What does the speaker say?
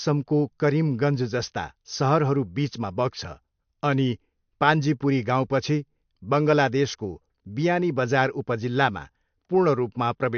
असमको करिमगन्ज जस्ता सहरहरूबिचमा बग्छ अनि पान्जिपुरी गाउँपछि बङ्गलादेशको बियानीबजार उपजिल्लामा पूर्ण रूपमा प्रवेश